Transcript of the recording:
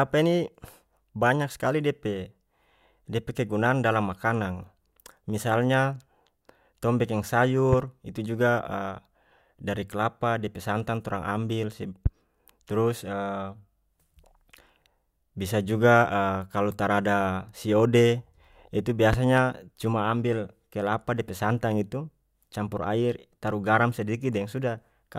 ini banya skali dia pe dia pe kegunaan dalam makanang misalnya tong bekeng sayor itu juga dari kelapa dia pe santang torang ambil turus bisa juga kalu tarada siode itu biasanya cuma ambil kelapa dia pe santang itu campur air taruh garam sadiki deng sudah